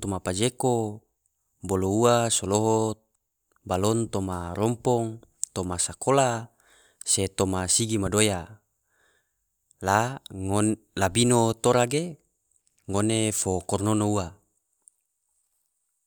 toma pajeko, bolo ua so loho balon toma rompong, toma sakolah se toma sigi madoya la ngon labino tora ge ngone fo kornono ua.